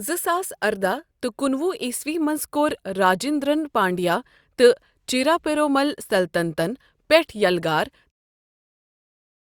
زٕ ساس ارداہ تہٕ کُنوُہ عیٖسوی منز کوٚر راجندرن پانڈیا تہٕ چیرا پیرومل سلطنتن پٮ۪ٹھ یلٰغار تہِ یمن دون ملکن پیٹھ